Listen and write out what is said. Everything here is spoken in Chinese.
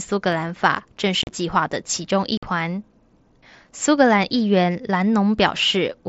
苏格兰法正是计划的其中一环。苏格兰议员兰农表示：“我